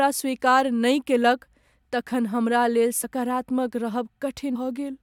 स्वीकार नहि कयलक तखन हमरा लेल सकारात्मक रहब कठिन भऽ गेल।